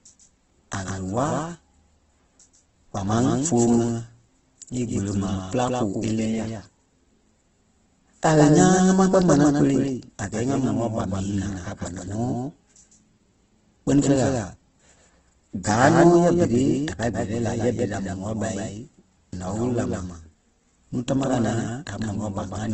a ɣele-waa kpaa máŋ folo-ŋa í gbele maa pela kóo é lɛ́ɛ ya. A kɛ̀ ńyãa ŋa maŋ kɛ́ manaa kpele a gɛɛ ŋa mɔlɔŋ kao ɓa mii naa a kaa a kpanaŋɔɔ kpɛ́ni fêi la gáa nɔ́ yɛɛ berei da pâi gbɛtɛ la yɛɛ berei da m̀oloŋ kao ɓa nào ɣili la mai. Núu tamaa káa naa da mɔlɔŋ kao ɓa ŋá